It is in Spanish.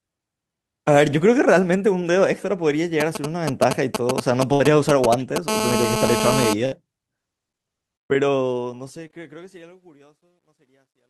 A ver, yo creo que realmente un dedo extra podría llegar a ser una ventaja y todo. O sea, no podría usar guantes o tendría que estar hecho a medida. Pero no sé, cre- creo que sería algo curioso, no sería así algo